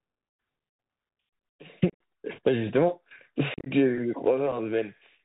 Bah, justement, c'est que j'ai croisé un Sven.